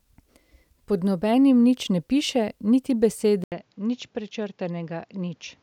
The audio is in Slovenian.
Pod nobenim nič ne piše, niti besede, nič prečrtanega, nič.